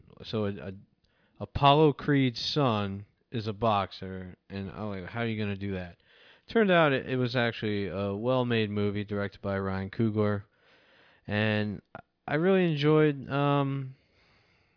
so a, a Apollo Creed's son is a boxer, and I'm like, how are you gonna do that? Turned out it, it was actually a well-made movie directed by Ryan Coogler, and I really enjoyed. Um,